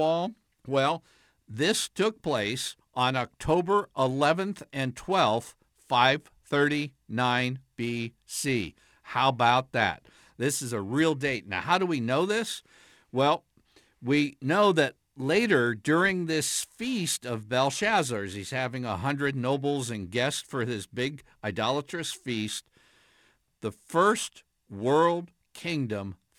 wall. Well, this took place on October 11th and 12th, 539 BC. How about that? This is a real date. Now, how do we know this? Well, we know that later during this feast of Belshazzar's, he's having a hundred nobles and guests for his big idolatrous feast. The first world kingdom